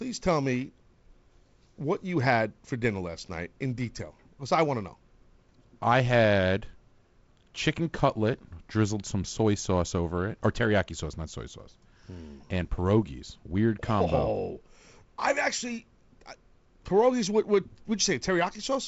please tell me what you had for dinner last night in detail, because I want to know. I had chicken cutlet, drizzled some soy sauce over it, or teriyaki sauce, not soy sauce, hmm. and pierogies. Weird combo. Oh, I've actually uh, pierogies. What would you say? Teriyaki sauce?